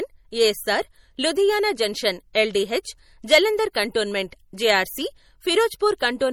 ASR , Ludhiana junction, LDH, Jalandhar cantonment, JRC, Ferozepur cantonment,